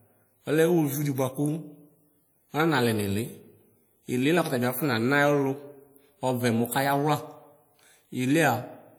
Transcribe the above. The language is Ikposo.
ɔk uwoviʋ di bʋakʋ ɔnanalɛ nili ilila ɔtɔ abi afɔnana ayɔlʋ ɔvɛ mɔkaya wla ilila